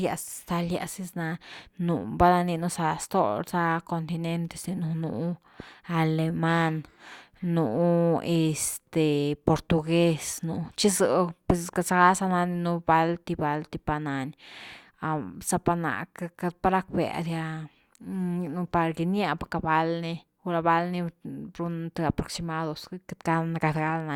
stalias-stalias dis nani, nú valna rininu za stó za continentes ni nú-nú alemán, nú este portuges, mú chi zë, pues queity za ga diza nnanu valty pa’nan, za’pa náh queity pa rack’ve dia rninu par ginia’packa val’n, gulá val’ni runa th aproximados queiga